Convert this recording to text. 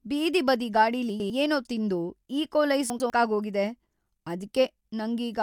ಬೀದಿ ಬದಿ ಗಾಡಿಲಿ ಏನೋ ತಿಂದು ಈಕೋಲೈ ಸೋಂಕಾಗೋಗಿದೆ, ಅದ್ಕೆ ನಂಗೀಗ